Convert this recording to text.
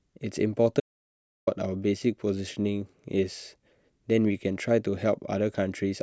it's important what our basic positioning is then we can try to help other countries